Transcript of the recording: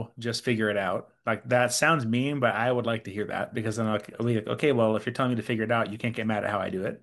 just figure it out. Like that sounds mean, but I would like to hear that because then I'll, I'll be like, okay, well, if you're telling me to figure it out, you can't get mad at how I do it.